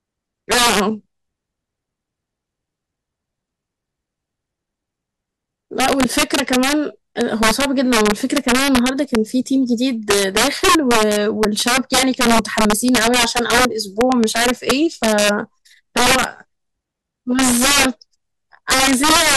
اه آه. لا والفكره كمان هو صعب جدا والفكره كمان النهارده كان في تيم جديد داخل و... والشباب يعني كانوا متحمسين قوي عشان اول اسبوع مش عارف ايه ف... فاللي هو بالظبط عايزين